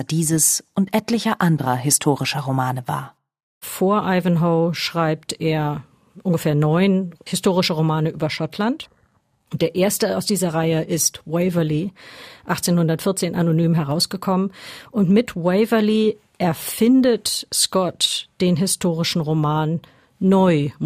dieses und etlicher anderer historischer Romane war. Vor Ivanhoe schreibt er ungefähr neun historische Romane über Schottland. Und der erste aus dieser Reihe ist Waverly, 1814 anonym herausgekommen. Und mit Waverly erfindet Scott den historischen Roman neu,